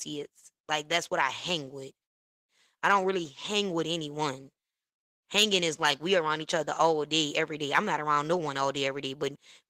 associates. Like, that's what I hang with. I don't really hang with anyone. Hanging is like we around each other all day, every day. I'm not around no one all day, every day, but